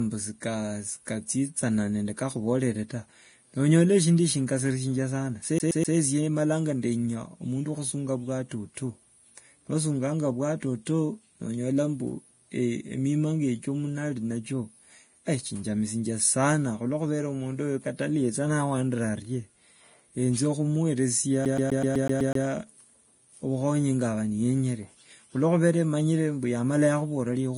mbu si- sika- sikachichana nende kakhuborere ta, onyola eshindu eshyio shingashirishia sana. Esye malanga ndenya mundu wo khusunga bwa- toto. Nosunganga bwa- toto, onyola mbu emima ngechio, mundu nari nachyio chanjamishinja sana. Khulokhubera mundu niyechyia niwandire arie enjo- khumuweresia obukhonyi nga aba niyenyere. Khulokhubera manyire mbwe wamala sa yakhuborera